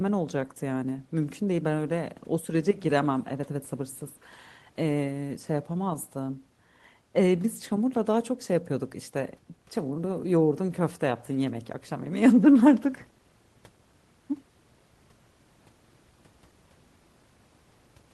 Hemen olacaktı yani. Mümkün değil. Ben öyle o sürece giremem. Evet evet sabırsız. Eee, şey yapamazdım. Eee, biz çamurla daha çok şey yapıyorduk işte. Çamurlu yoğurdun köfte yaptın yemek. Akşam yemeği hazırlardık.